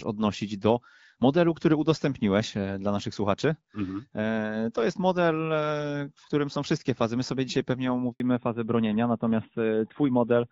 odnosić do modelu, który udostępniłeś dla naszych słuchaczy. Mhm. To jest model, w którym są wszystkie fazy. My sobie dzisiaj pewnie omówimy fazę bronienia, natomiast twój model